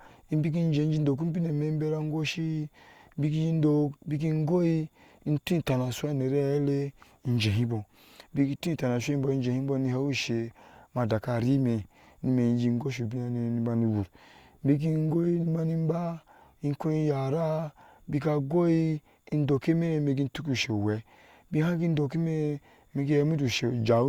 Ebaki jehjen dɔɔku bini shi bera a goshi beki dɔɔk beki igoh intoh itanasu onɛra ohɛle in jehɛ bou itoh tanaso bou jahɛ bou ni so itangashe madaka rimi ni mɛ jeh ju gosu biyani ni bani wur beki goh ni bama ba in koŋ yara beka goh idɔɔkemi in tuku ushe na jawa